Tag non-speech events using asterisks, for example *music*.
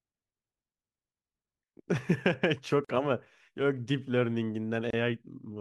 *laughs* Çok ama yok deep learning'inden AI modeline